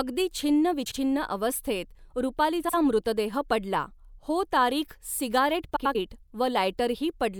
अगदी छिन्नविछिन्न अवस्थेत रूपालीचा मृतदेह पडला हो तारीख सिगारेट पाकीट व लायटरही पडले